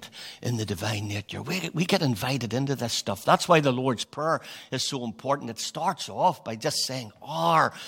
in the divine nature. We, we get invited into this stuff. That's why the Lord's Prayer is so important. It starts off by just saying, Our